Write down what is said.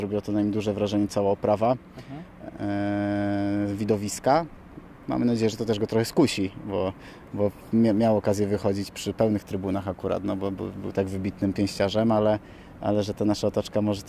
zrobiło to na nim duże wrażenie cała oprawa mhm. e, widowiska. Mamy nadzieję, że to też go trochę skusi, bo, bo miał okazję wychodzić przy pełnych trybunach akurat, no bo, był tak wybitnym pięściarzem, ale, ale że ta nasza otoczka może